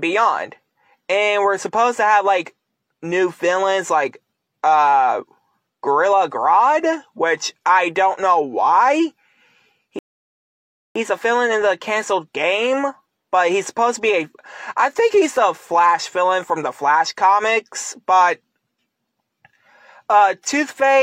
Beyond. And we're supposed to have like new villains like uh Gorilla Grodd, which I don't know why. He's a villain in the canceled game, but he's supposed to be a I think he's a Flash villain from the Flash comics, but uh Two-Face